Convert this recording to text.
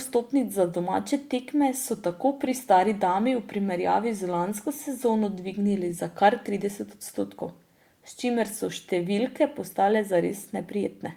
vstopnic za domače tekme so tako pri stari dami v primerjavi z lansko sezono dvignili za kar trideset odstotkov, s čimer so številke postale zares neprijetne.